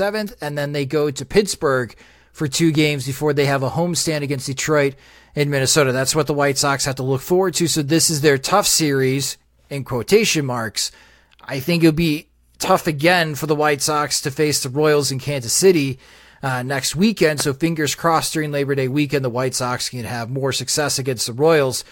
7th, and then they go to Pittsburgh for two games before they have a homestand against Detroit in Minnesota. That's what the White Sox have to look forward to. So this is their tough series in quotation marks I think it will be tough again for the White Sox to face the Royals in Kansas City uh, next weekend. So fingers crossed during Labor Day weekend, the White Sox can have more success against the Royals